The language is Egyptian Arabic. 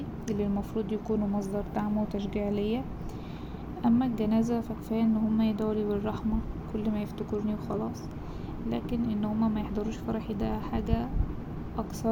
اللي المفروض يكونوا مصدر دعم وتشجيع ليا اما الجنازة فا كفاية إن هما يدعولي بالرحمة كل ما يفتكروني وخلاص لكن ان هما ميحضروش فرحي ده حاجة أكثر